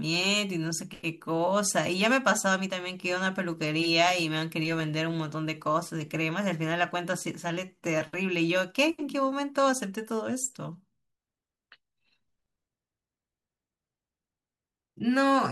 tratamiento y no sé qué cosa. Y ya me ha pasado a mí también que he ido a una peluquería y me han querido vender un montón de cosas, de cremas, y al final la cuenta sí- sale terrible. Y yo, ¿qué? ¿En qué momento acepté todo esto? No,